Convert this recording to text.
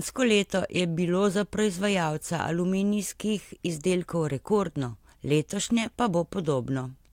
Lansko leto je bilo za proizvajalca aluminijskih izdelkov rekordno, letošnje pa bo podobno.